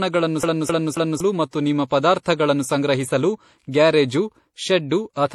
ಉಪಕರಣಗಳನ್ನು ಮತ್ತು ನಿಮ್ಮ ಪದಾರ್ಥಗಳನ್ನು ಸಂಗ್ರಹಿಸಲು ಗ್ಯಾರೇಜು, ಷೆಡ್ಡು